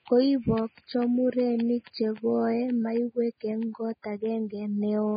Koibokcho murenik che koee maiwek eng kot agenge neoos